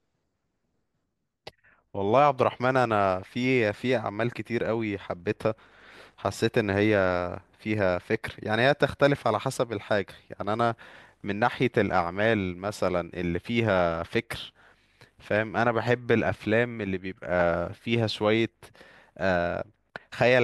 والله يا عبد الرحمن انا في في اعمال كتير قوي حبيتها حسيت ان هي فيها فكر يعني هي تختلف على حسب الحاجه يعني انا من ناحيه الاعمال مثلا اللي فيها فكر فاهم انا بحب الافلام اللي بيبقى فيها شوية آه، خيال